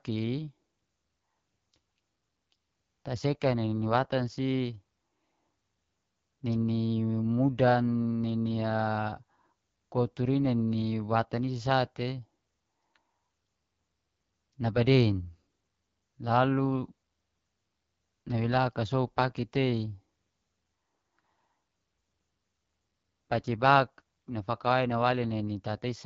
i taseka nai nini watan si, nini mudan, nini kotur i nai nini watan isi sate nabadein. Lalu, nawela ka sow pake tei? Pace bak nafakawai nawali nai ni tata i